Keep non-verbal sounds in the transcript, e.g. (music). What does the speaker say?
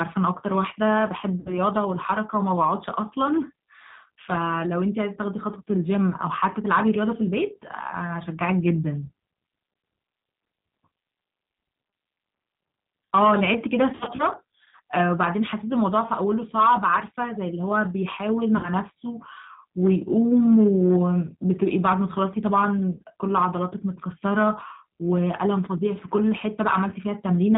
عارفه انا اكتر واحده بحب الرياضه والحركه وما بقعدش اصلا (laughs) فلو انت عايزه تاخدي خطوه الجيم او حتى تلعبي رياضه في البيت آه، اشجعك جدا اه لعبت كده فتره آه، وبعدين حسيت الموضوع في اوله صعب عارفه زي اللي هو بيحاول مع نفسه ويقوم وبتبقي بعد ما تخلصي طبعا كل عضلاتك متكسرة وألم فظيع في كل حتة بقى عملتي فيها التمرينة